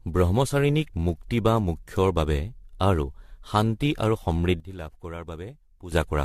ব্ৰহ্মচাৰিনীক মুক্তি বা মোক্ষৰ বাবে আৰু শান্তি আৰু সমৃদ্ধি লাভ কৰাৰ বাবে পূজা কৰা